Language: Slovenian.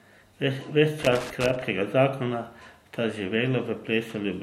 Ves čas kratkega zakona sta živela v plesu